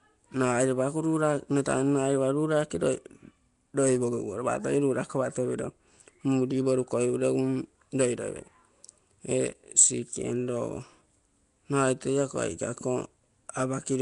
nagai nno tainoro ropa ako luu raake llapegui, ropa toi luu lakapatopiro muri porokoipiro egu mm loipegu ee sik eninogo, nagai toi ako aike ako apakiro